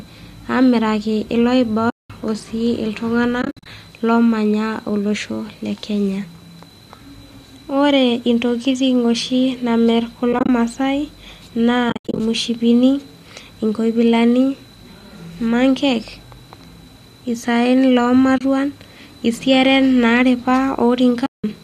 amiraki iloiboor, osii iltung'anak omanya olosho le Kenya. Ore intokiting oshi namir kulo maasai, naa imushipini, inkoipilani, mankek, isaen lomatuan, isieren naripa orinkan,